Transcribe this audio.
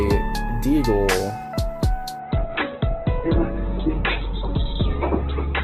a deagle.